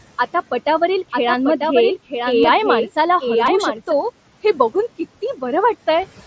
आता पटावरील खेळांमध्ये ए.आय. माणसाला हरवू शकतो हे बघून किती बरं वाटतंय.